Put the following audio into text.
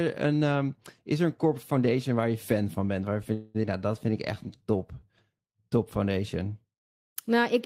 er, een, ehm, is er een corporate foundation waar je fan van bent? waar je nou, dat vind ik echt een top, top foundation. Nou, ik,